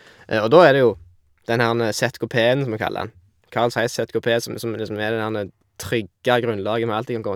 Og da er det jo den herre ZKP-en, som vi kaller han, Carl Zeiss ZKP, som som er liksom er det derre trygge grunnlaget vi alltid kan